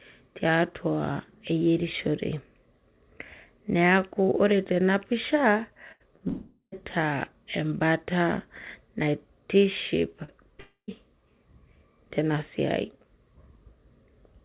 tiatua eyerishore. Neeku ore tena pisha meeta embata naitiship tena siai.